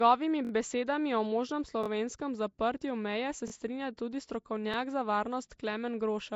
njegovimi besedami o možnem slovenskem zaprtju meje se strinja tudi strokovnjak za varnost Klemen Grošelj.